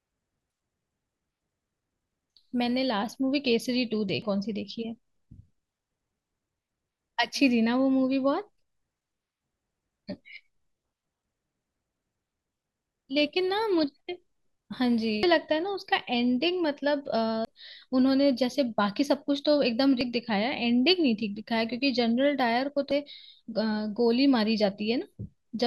मैंने last movie Kesari two देखी कौन सी देखी है अच्छी थी ना वो मूवी बहुत लेकिन ना मुझे हाँ जी लगता है ना उसका एंडिंग मतलब उन्होंने जैसे बाकी सब कुछ तो एकदम रियलिस्टिक दिखाया एंडिंग नहीं ठीक दिखाया क्योंकि जनरल डायर को अ, गोली मारी जाती है ना जब